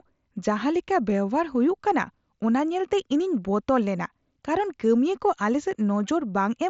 ᱡᱟᱦᱟᱸ ᱞᱮᱠᱟ ᱵᱮᱣᱦᱟᱨ ᱦᱩᱭᱩᱜ ᱠᱟᱱᱟ ᱚᱱᱟ ᱧᱮᱞᱛᱮ ᱤᱧᱤᱧ ᱵᱚᱛᱚᱨ ᱞᱮᱱᱟ ᱠᱟᱨᱚᱱ ᱠᱟᱹᱢᱤᱭᱟᱹ ᱠᱚ ᱟᱞᱮ ᱥᱮᱫ ᱱᱚᱡᱚᱨ ᱵᱟᱝ ᱮᱢ